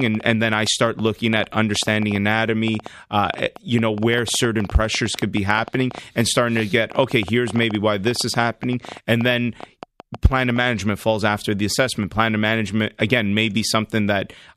And, and then I start looking at understanding anatomy, uh, eh, you know, where certain pressures could be happening and starting to get, okay, here's maybe why this is happening. And then, plan of management falls after the assessment plan of management again may be something that